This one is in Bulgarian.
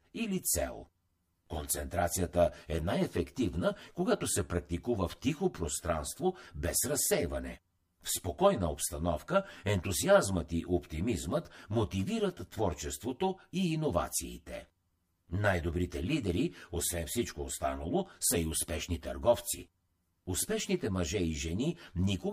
или цел. Концентрацията е най-ефективна, когато се практикува в тихо пространство без разсейване. В спокойна обстановка ентусиазмът и оптимизмът мотивират творчеството и иновациите. Най-добрите лидери, освен всичко останало, са и успешни търговци. Успешните мъже и жени никога